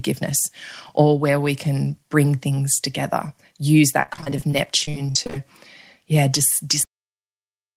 forgiveness or where we can bring things together? Use that kind of Neptune to, yeah, dis- dissolute